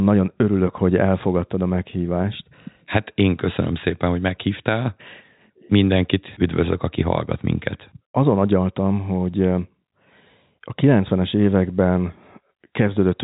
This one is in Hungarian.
nagyon örülök, hogy elfogadtad a meghívást. Hát én köszönöm szépen, hogy meghívtál. Mindenkit üdvözlök, aki hallgat minket. Azon agyaltam, hogy a 90-es években kezdődött